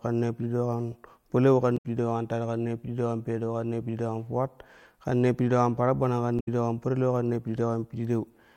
kan naa pididau kan palau, kan pididau kan tat, kan naa pididau kan pereu, kan naa pididau kan fuwat, kan naa pididau kan paragbanang, kan pididau kan parilau, kan naa pididau kan pididau,